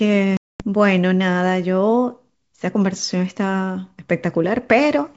que, bueno, nada, yo, esta conversación está espectacular, pero